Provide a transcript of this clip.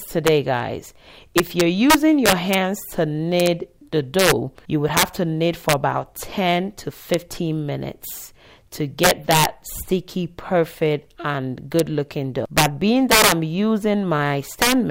today, guys. If you're using your hands to knead the dough, you would have to knead for about 10 to 15 minutes to get that sticky, perfect, and good looking dough. But being that I'm using my stand